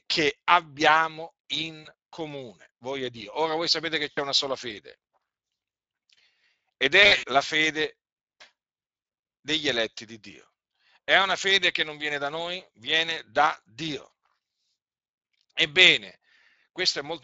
che abbiamo in comune, voi e Dio. Ora voi sapete che c'è una sola fede ed è la fede degli eletti di Dio. È una fede che non viene da noi, viene da Dio. Ebbene, questo è molto